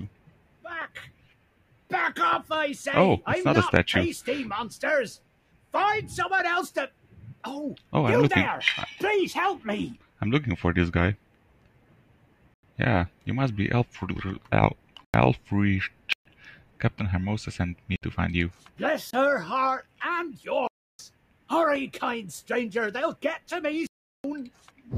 Back! Back off, I say! Oh, it's I'm not, not a statue. Tasty monsters! Find someone else to Oh, oh I'm looking. There. Please help me. I'm looking for this guy. Yeah, you must be Alfred, Al Alfred. Captain Hermosa sent me to find you. Bless her heart and yours. Hurry, kind stranger, they'll get to me soon.